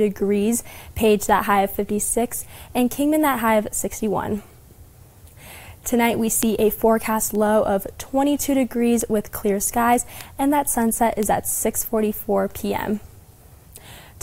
degrees, Page that high of 56, and Kingman that high of 61. Tonight we see a forecast low of 22 degrees with clear skies, and that sunset is at 6:44 p.m.